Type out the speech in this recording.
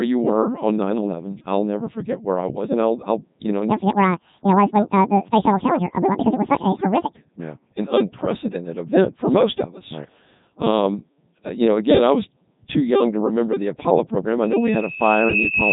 you were on 9/11. I'll never forget where I was and I'll I'll you know never forget where I you know, was when uh, the Space Shuttle Challenger uh, blew up because it was such a horrific yeah. and unprecedented event for most of us. Right. Um, uh, you know, again, I was too young to remember the Apollo program. I know we had a fire in the Apollo